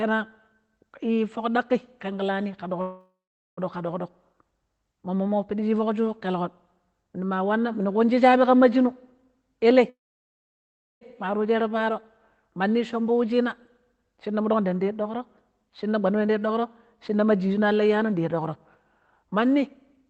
peneng foƙ ɗaƙƙi ƙenƙilani ƙa doƙ-ɗoƙ, ƙa ɗoƙ-ɗoƙ, mommo fudi shi foƙju ƙelƙon, minu ma wana minu ƙunji shaabi ƙamma shinu, elei mari shero paaro nong shinu mandi shombo wucina shina muɗoƙ dang ɗero ɗoƙro shina gwandum dang nɗero ɗoƙro shina ma jijino an lai iyyano ndero doƙro mauni